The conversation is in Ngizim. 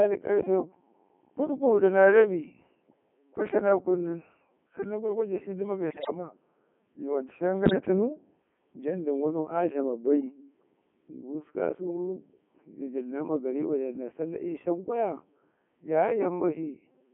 karrfe kuɗkufda naa rabi, kwotla naa kun nən sannan kwa jəbi hidima be daama Yuwan təfen gara tənu, jandin waanau aa dlama bai. Gususk kaasuy gu, ja dlami naa salla magariba, ja dlamu naa salla ii sham kulaya, jaa ya ja mbashi